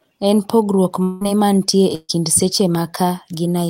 En pogruok mane mantie ekind seche maka gi